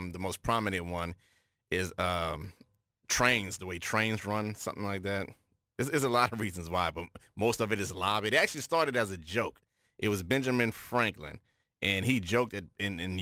the most prominent one, is um, trains. The way trains run, something like that. There's, there's, a lot of reasons why, but most of it is lobby. It actually started as a joke. It was Benjamin Franklin and he joked at, in, in